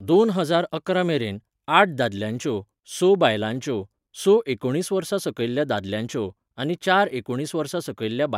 दोन हजार अकरा मेरेन, आठ दादल्यांच्यो, स बायलांच्यो, स एकोणीस वर्सां सकयल्या दादल्यांच्यो आनी चार एकोणीस वर्सां सकयल्या